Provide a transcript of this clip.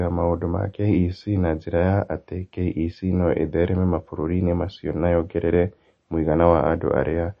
maũndũ ma KEC na njĩra ya atĩ KEC no ĩthereme mabũrũri-inĩ macio na yongerere mũigana wa andũ arĩa